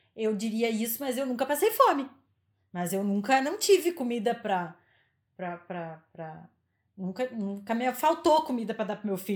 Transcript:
eu diria isso, mas eu nunca passei fome. Mas eu nunca não tive comida pra. pra, pra, pra nunca, nunca me faltou comida para dar pro meu filho,